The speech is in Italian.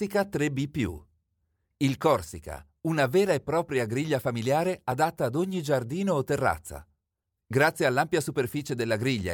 3B+. Il Corsica, una vera e propria griglia familiare adatta ad ogni giardino o terrazza. Grazie all'ampia superficie della griglia